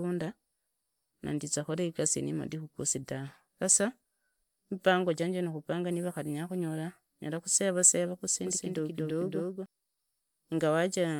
mandizaa khole igasi yeniyi khumadikhu gosi ta. Sasa mipango junje nikhubanga khari niva nyalakhanyola, ngalalikuseva zisendi kidogo kidogo ingawajt